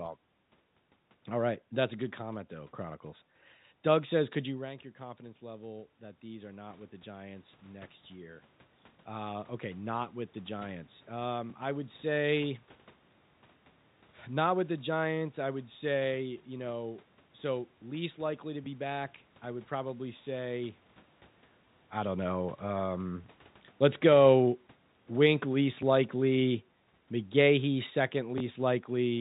well. All right. That's a good comment though, Chronicles. Doug says, could you rank your confidence level that these are not with the Giants next year? Uh, okay, not with the Giants. Um, I would say, not with the Giants. I would say, you know, so least likely to be back. I would probably say, I don't know. Um, let's go Wink least likely, McGaughey second least likely,